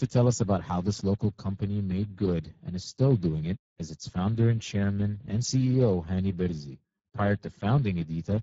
tell us about how this local company made good and is still doing it is its founder and chairman and CEO, Hani Berzi. Prior to founding Edita,